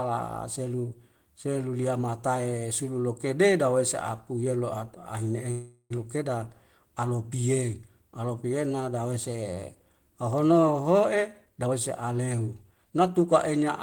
sala selu selu lia mahatae e sulu lokede dawei si aipuielo'a tu ahine luk'e da alopie alopie na dawese he'e ahono ho'e dawese ale hu natuka enya